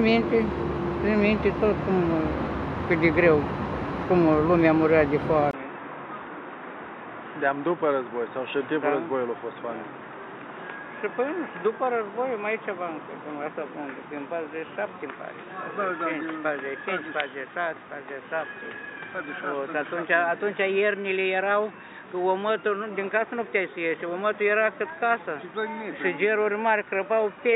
minte, țin minte tot cum, cât de greu, cum lumea murea de foame. De-am după război sau și în timpul da. războiului a fost foame? Da. Și păi nu știu, după război, mai e ceva încă, cum asta pun, din 47 îmi pare. 45, 45, 46, 47. tot, Atunci, atunci iernile erau că omătul nu, din casă nu puteai să ieși, omătul era cât casă. Și geruri mari crăpau